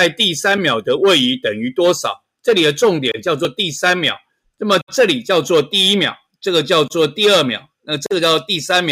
第三秒的位移等于多少？这里的重点叫做第三秒，那么这里叫做第一秒，这个叫做第二秒，那这个叫做第三